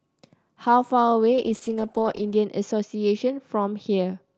how far away is Singapore Indian Association from here